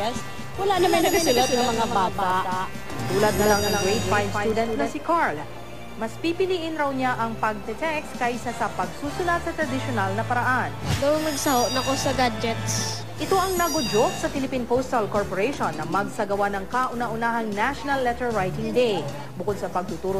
Wala na may nagasulat ng mga bata. Tulad na lang ng grade 5 student na si Carl, mas pipiliin raw niya ang pag text kaysa sa pagsusulat sa tradisyonal na paraan. Daw magsaho na ko sa gadgets. Ito ang nagudyok sa Philippine Postal Corporation na magsagawa ng kauna-unahang National Letter Writing Day. Bukod sa pagtuturo